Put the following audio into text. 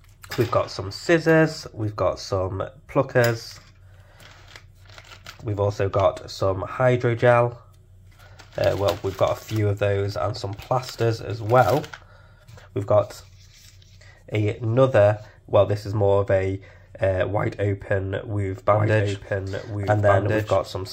We've got some scissors. We've got some pluckers. We've also got some hydrogel. Uh, well, we've got a few of those and some plasters as well. We've got a, another, well, this is more of a uh, wide open weave bandage and then we've got some